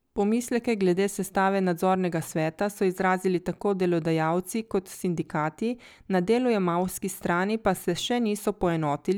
Pomisleke glede sestave nadzornega sveta so izrazili tako delodajalci kot sindikati, na delojemalski strani pa se še niso poenotili,